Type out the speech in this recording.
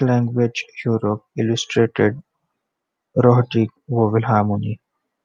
language Yurok illustrated rhotic vowel harmony.